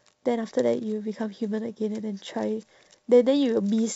then after that you become human again and then try then then you will miss